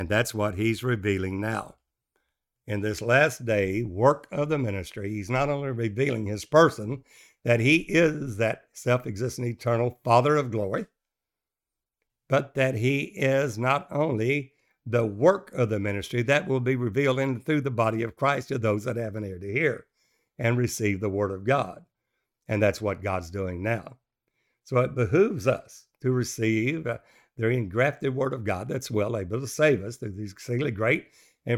And that's what he's revealing now. In this last day work of the ministry, he's not only revealing his person, that he is that self existent eternal Father of glory, but that he is not only the work of the ministry that will be revealed in through the body of Christ to those that have an ear to hear and receive the word of God. And that's what God's doing now. So it behooves us to receive uh, the engrafted word of God that's well able to save us through these exceedingly great and